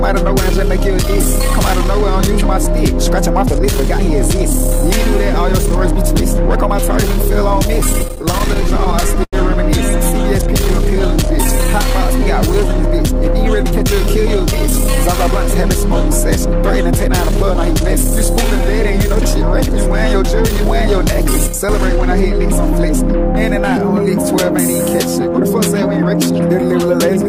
out of nowhere and just make you a diss. Come out of nowhere, I am using use my stick. Scratch him off the list, but God he exists. You do that, all your stories be twisted. Work on my target and feel all miss. Long as draw, I still reminisce. CSP, you a pill in bitch. Hot box, we got wheels in this bitch. color like glasses. It's food and dead and you know chill reckless. You wear your jewelry, you wearing your necklace. Celebrate when I hit licks, I'm flexing. In and out only licks, 12 ain't even catch shit. Who the fuck say we ain't wreck shit? Dirty little ass, good